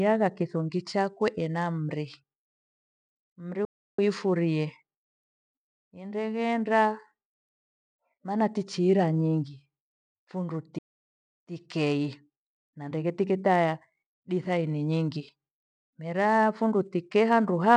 kethongi chakwe ena mri. Mri uifurie indeghenda maana tichiira nyingi, fundu tikeyi na ndege tikitaya disaini nyingi. Mera funditikehandu